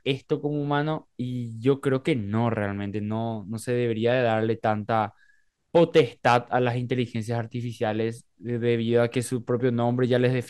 esto como humano y yo creo que no, realmente no, no se debería de darle tanta potestad a las inteligencias artificiales de- debido a que su propio nombre ya les